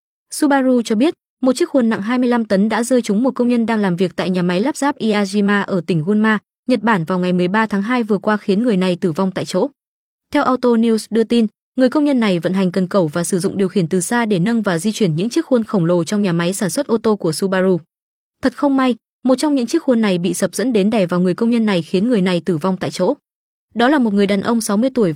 Subaru cho biết, một chiếc khuôn nặng 25 tấn đã rơi trúng một công nhân đang làm việc tại nhà máy lắp ráp Iyajima ở tỉnh Gunma, Nhật Bản vào ngày 13 tháng 2 vừa qua khiến người này tử vong tại chỗ. Theo Auto News đưa tin, người công nhân này vận hành cần cẩu và sử dụng điều khiển từ xa để nâng và di chuyển những chiếc khuôn khổng lồ trong nhà máy sản xuất ô tô của Subaru. Thật không may, một trong những chiếc khuôn này bị sập dẫn đến đè vào người công nhân này khiến người này tử vong tại chỗ. Đó là một người đàn ông 60 tuổi